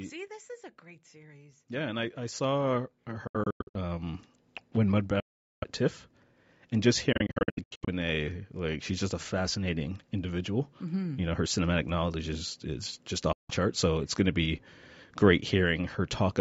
see, this is a great series. Yeah, and I I saw her um, when Mudbound at TIFF, and just hearing her in the Q and A, like she's just a fascinating individual. Mm-hmm. You know, her cinematic knowledge is is just off chart. So it's going to be great hearing her talk